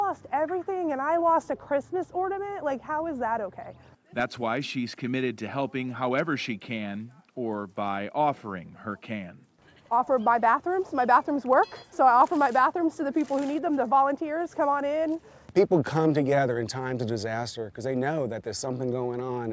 lost everything and I lost a Christmas ornament like how is that okay That's why she's committed to helping however she can or by offering her can offer my bathrooms. My bathrooms work, so I offer my bathrooms to the people who need them, the volunteers, come on in. People come together in times of disaster because they know that there's something going on